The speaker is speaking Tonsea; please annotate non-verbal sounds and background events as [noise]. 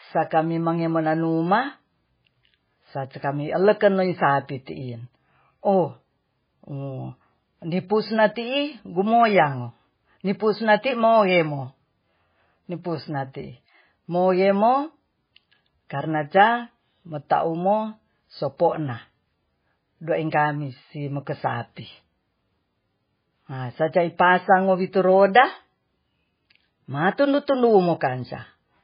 mangemo manuma sakami elokey sapi tiin oh [hesitation] ni pusna tiin gumoyang ni pusnati moyemo ni pusnati moyemo karnaca motaumo sopo'na doeng kami si moke sapi ha sacaipasang mowi turoda matundu-tundumo kanca